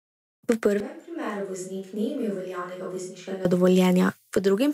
V prvem primeru voznik ni imel veljavnega vozniškega dovoljenja, v drugem